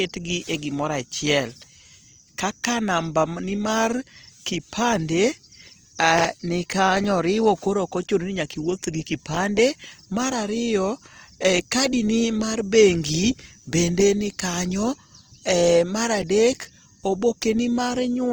oketgi e gimoro achiel. Kaka nambani mar kipande nikanyo oriwo koro ok ochuno ni nyaka iwuoth gi kipande. Mar ariyo kadi ni mar bengi bende ni kanyo. Mar adek obokeni mar